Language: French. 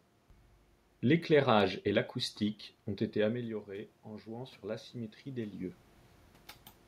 L'éclairage et l'acoustique ont été améliorés en jouant sur l'asymétrie des lieux.